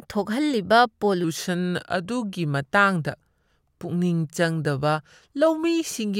ꯊꯣꯛꯍꯜꯂꯤꯕ pollution ꯑꯗꯨꯒꯤ ꯃꯇꯥꯡꯗ ꯄꯨꯛꯅꯤꯡ ꯆꯪꯗꯕ ꯂꯧꯃꯤꯁꯤꯡꯒꯤ